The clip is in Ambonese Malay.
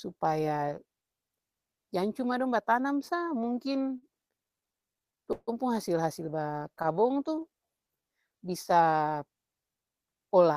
Supaya jang cuma dong batanam sa, mungkin dong pung hasil-hasil bakabong tuh bisa olah